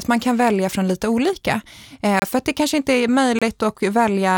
att man kan välja från lite olika. Eh, för att det kanske inte är möjligt att välja,